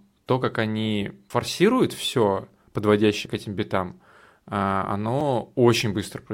то, как они форсируют все, подводящее к этим битам, а, оно очень быстро